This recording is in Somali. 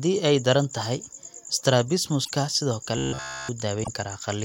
Haddii ay daran tahay, strabismuska sidoo kale waxaa lagu daweyn karaa qaliin.